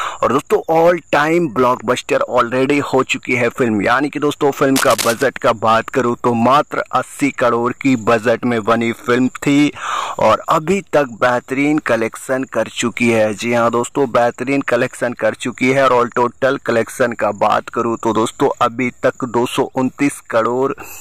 और दोस्तों all time blockbuster already हो चुकी है फिल्म यानी कि दोस्तों फिल्म का बजट का बात करूँ तो मात्र 80 करोड़ की बजट में बनी फिल्म थी और अभी तक बेहतरीन कलेक्शन कर चुकी है जी हाँ दोस्तों बेहतरीन कलेक्शन कर चुकी है और ऑल टोटल कलेक्शन का बात करूँ तो दोस्तों अभी तक दो करोड़